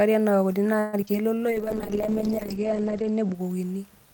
nkariak naaokuni naa irkiek loloip enaa lemenyay ake enare nebukokini.